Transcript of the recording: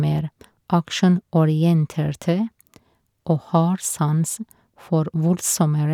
mer actionorienterte og har sans for voldsommere